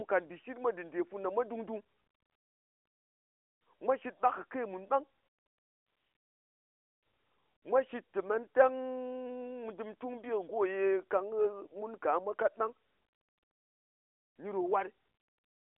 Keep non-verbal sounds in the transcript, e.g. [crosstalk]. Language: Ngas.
mu kàt mbìshit mwa dɨ nde funu ɗa mwa dung-dung. Mwa shɨt ɓak kɨ ke mùn ɓang. Mwa shit te mantang [hesitation] mu du tung bi kɨ go ye kang kɨ mun ka mwa kat ɓang. Nyi ɗo wat ɗɨ.